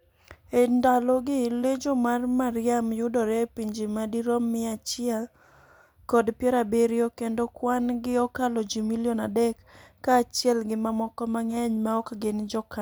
E ndalogi, Legion mar Mariam yudore e pinje madirom mia achile kod piero abiriyo, kendo kwan gi okalo ji milion adek, kaachiel gi mamoko mang'eny maok gin jokanyo.